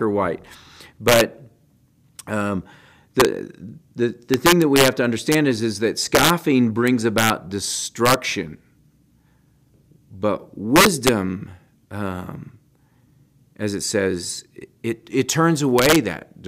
or white. But um, the, the, the thing that we have to understand is, is that scoffing brings about destruction, but wisdom, um, as it says, it, it turns away that